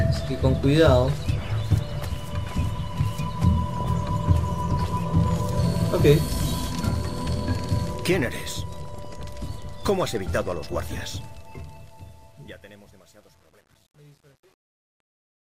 Así que con cuidado. ¿Quién eres? ¿Cómo has evitado a los guardias? Ya tenemos demasiados problemas. Me disfrazé No queremos